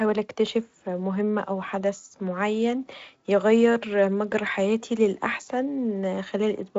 احاول اكتشف مهمه او حدث معين يغير مجري حياتي للأحسن خلال الاسبوع